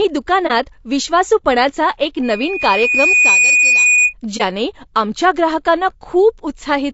दुकानात विश्वासूपणाचा एक नवीन कार्यक्रम सादर केला ज्याने आमच्या ग्राहकांना खूप उत्साहित